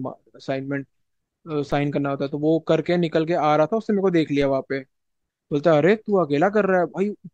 assignment sign करना होता है तो वो करके निकल के आ रहा था उसने मेरे को देख लिया वहां पे बोलता है अरे तू अकेला कर रहा है भाई